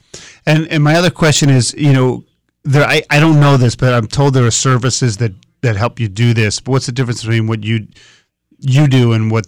And, and my other question is you know, there I, I don't know this, but I'm told there are services that, that help you do this. But what's the difference between what you you do and what